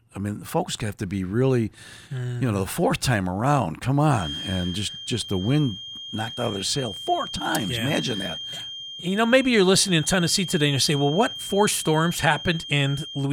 I mean, folks have to be really, mm. you know, the mm. fourth time around, come on, and just just the wind knocked out of their sail four times. Yeah. Imagine that you know, maybe you're listening in Tennessee today and you say, well, what four storms happened in